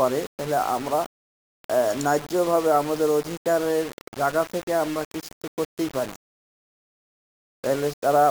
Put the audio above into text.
করে তাহলে আমরা ন্যায্যভাবে আমাদের অধিকারের জায়গা থেকে আমরা কিছু তো করতেই পারি তাহলে তারা